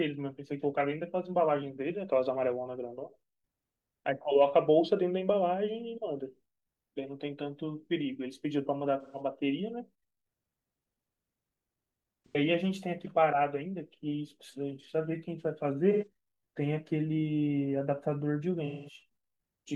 deles, mas pensei que colocar dentro daquelas embalagens deles, aquelas amarelonas grandonas. Aí coloca a bolsa dentro da embalagem e manda. Aí não tem tanto perigo. Eles pediram para mandar bateria, né? aí a gente tem aqui parado ainda, que isso precisa- a gente precisa ver o que a gente vai fazer. Tem aquele adaptador de lente de